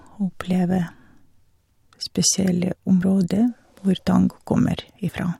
Oppleve spesielle område hvor tango kommer ifra.